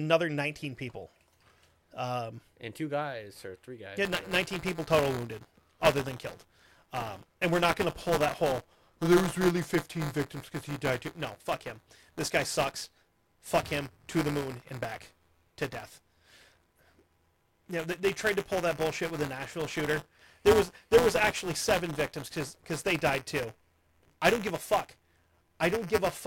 another 19 people. Um, and two guys or three guys. Yeah, n- 19 people total wounded, other than killed. Um, and we're not going to pull that whole. Well, there was really 15 victims because he died too. No, fuck him. This guy sucks. Fuck him to the moon and back to death. Yeah, they, they tried to pull that bullshit with a Nashville shooter. There was there was actually seven victims because they died too. I don't give a fuck. I don't give a fuck